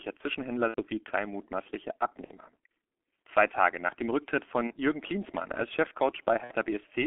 Zwischenhändler sowie drei mutmaßliche Abnehmer. Zwei Tage nach dem Rücktritt von Jürgen Klinsmann als Chefcoach bei Hertha BSC,